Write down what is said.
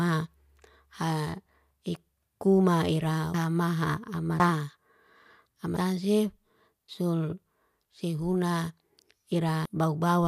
ama. Ha ekuma era wahamaha amata. Amatazif sul sihuna ira baubauwa